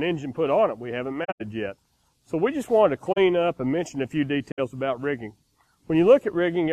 engine put on it. We haven't mounted yet. So we just wanted to clean up and mention a few details about rigging. When you look at rigging,